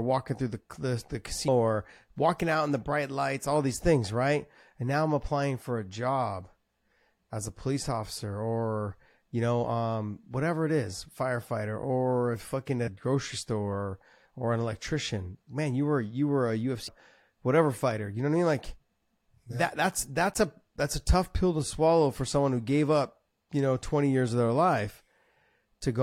walking through the, the, the casino or walking out in the bright lights, all these things, right? And now I'm applying for a job as a police officer or you know um, whatever it is, firefighter or fucking a grocery store or, or an electrician. Man, you were you were a UFC whatever fighter. You know what I mean? Like yeah. that that's that's a that's a tough pill to swallow for someone who gave up, you know, 20 years of their life to